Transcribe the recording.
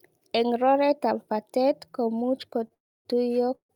Eng roteet ap patet komuuch kotuiyoo